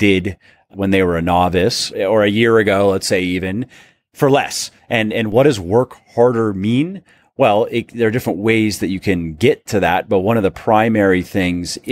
did when they were a novice or a year ago let's say even for less and and what does work harder mean well, it, there are different ways that you can get to that, but one of the primary things